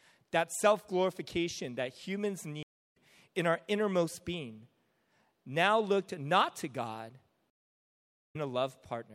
that self glorification that humans need in our innermost being now looked not to God, in a love partner.